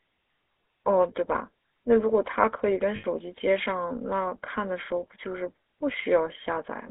哦，对吧？那如果它可以跟手机接上，那看的时候不就是不需要下载吗？